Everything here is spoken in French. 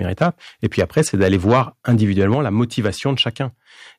étape. Et puis après, c'est d'aller voir individuellement la motivation de chacun.